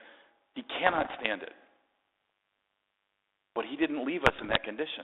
He cannot stand it. But he didn't leave us in that condition.